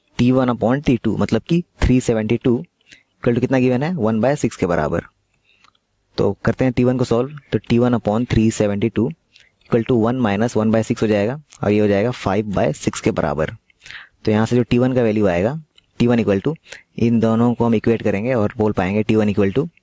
T one upon T two मतलब कि three seventy two two कितना गिवन है वन बाय सिक्स के बराबर तो करते हैं टी वन को सॉल्व तो T one upon three seventy two equal to one minus one by six हो जाएगा और ये हो जाएगा फाइव बाय सिक्स के बराबर तो यहाँ से जो टी वन का वैल्यू आएगा टी वन इक्वल टू इन दोनों को हम इक्वेट करेंगे और बोल पाएंगे टी वन इक्वल टू